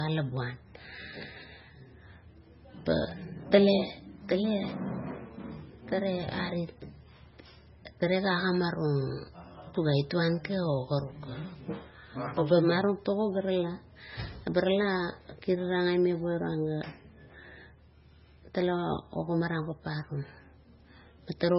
alabuan, ba tale, tale, tare, tare agimarung tuga ituanka okaruka, ba marong togo garala kirarang aime poirung, talaga ogimarang paparung, tara